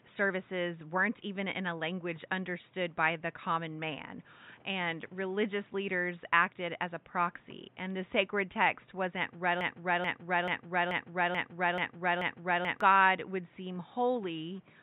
services weren't even in a language understood by the common man, and religious leaders acted as a proxy, and the sacred text wasn't readily God would seem holy